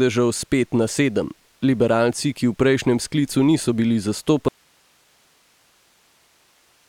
sedežev s pet na sedem, liberalci, ki v prejšnjem sklicu niso bili zastopani,